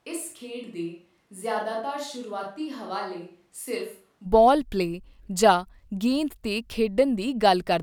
ਇਸ ਖੇਡ ਦੇ ਜ਼ਿਆਦਾਤਰ ਸ਼ੁਰੂਆਤੀ ਹਵਾਲੇ ਸਿਰਫ 'ਬਾਲ ਪਲੇ' ਜਾਂ 'ਗੇਂਦ 'ਤੇ ਖੇਡਣ' ਦੀ ਗੱਲ